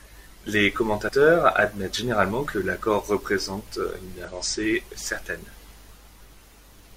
Les commentateurs admettent généralement que l'accord représente une avancée certaine.